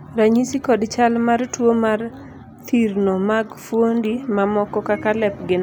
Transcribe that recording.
ranyisi kod chal mag tuo mar thirno mag fuondi mamoko kaka lep gin